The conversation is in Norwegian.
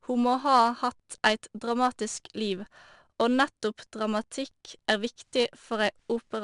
Ho må ha hatt eit dramatisk liv, og nettopp dramatikk er viktig for ei